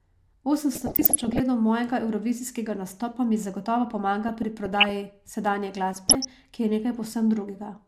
Osemsto tisoč ogledov mojega evrovizijskega nastopa mi zagotovo pomaga pri prodaji sedanje glasbe, ki je nekaj povsem drugega.